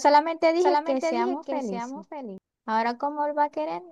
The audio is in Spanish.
solamente dije que seamos felices. Ahora, ¿cómo él va a querer? No